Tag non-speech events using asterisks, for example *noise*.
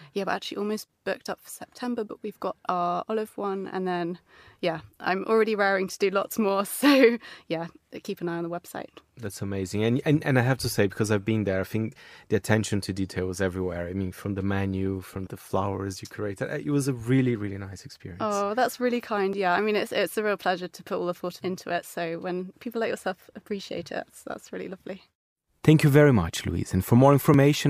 yeah, we're actually almost booked up for September, but we've got our olive one, and then yeah, I'm already raring to do lots more. *laughs* So yeah, keep an eye on the website. That's amazing, and and, and I have to say because I've been there, I think the attention to detail was everywhere. I mean, from the menu, from the flowers you created, it was a really really nice experience. Oh, that's really kind. Yeah, I mean, it's it's a real pleasure to put all the thought into it. So when people like yourself appreciate it, that's, that's really lovely. Thank you very much, Louise. And for more information